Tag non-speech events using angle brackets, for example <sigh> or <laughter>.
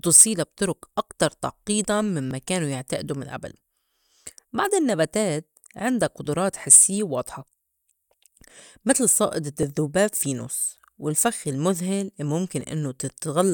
وتوصيلا بطُرُق أكتر تعقيداً من ما كان يعتأدو من قبل. بعض النّباتات عِنْدا قُدُرات حسيّة واضحة <noise> متِل صائدة الذّباب فينوس والفخ المُذهِل لي مُمكن إنّو تت- تتغلف